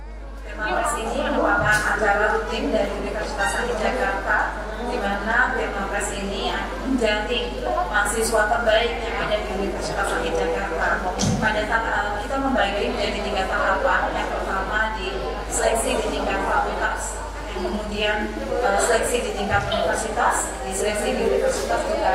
Tema ini merupakan acara rutin dari Universitas Jakarta, di mana tema ini Jatim, mahasiswa terbaik yang ada di Universitas Negeri Jakarta. Pada saat eh, kita membagi menjadi tiga tahapan, yang pertama di seleksi di tingkat fakultas, kemudian eh, seleksi di tingkat universitas. Di seleksi di universitas juga